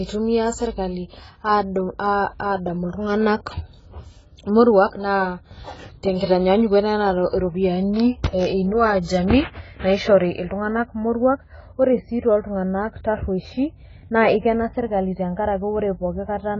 naitumia sirkali adamu iltung'anak morruak naa tenkitanyanyukoto enena ropiyiani e Inua Jamii naishore iltung'anak morruak ore sii toltung'anak tarruoishi naa ikena sirkali tenkaraki ore pooki kata